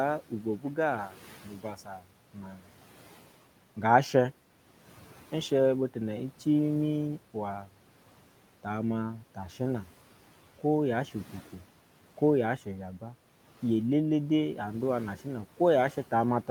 ha nubonu ga bassa na nga she nshe butu ami uwa tama ta shina, ko yas pupu ko yashe zagba iyi elele a ruluwa na shina no yashe tama